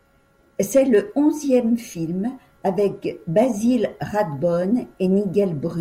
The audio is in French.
C'est le onzième film avec Basil Rathbone et Nigel